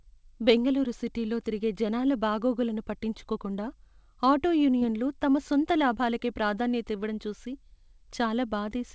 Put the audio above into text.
బెంగళూరు సిటీలో తిరిగే జనాల బాగోగులను పట్టించుకోకుండా ఆటో యూనియన్లు తమ సొంత లాభాలకే ప్రాధాన్యత ఇవ్వడం చూసి చాలా బాధేసింది.